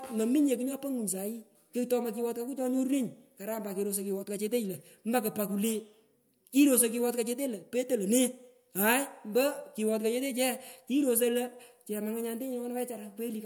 nyopo ng’ung saii kukighot koku chongorunenyi karam pat kerosoi kighot kochetechu lo mekupa kule kirosoi kighot kochetechu lo petoi lone aai mpo kighot kochetechuyee kirosoi lo chemanganya netenyu wechara